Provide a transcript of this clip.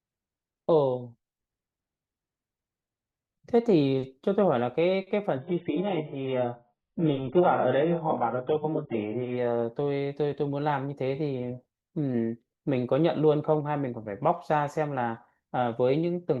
Ồ, Thế thì cho tôi hỏi là cái cái phần chi phí này thì ờ, mình cứ bảo là ở đấy họ bảo là tôi có một tỷ thì ờ, tôi tôi tôi muốn làm như thế thì ừm, mình có nhận luôn không hay mình còn phải bóc ra xem là ờ, với những từng